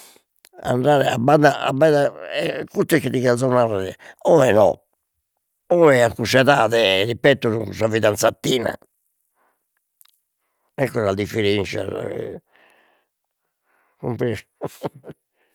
andare abbaida e custu est chi ti cherzo narrer oe no, oe a cuss'edade ripeto su sa fidanzatina, ecco sas differenscias e, cumpresu